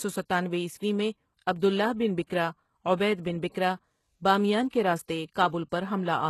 سو ستینوے عیسوی میں عبد اللہ بن بکرۃ عبید بن بکرۃ بامیان کے راستے کابل پر حملہ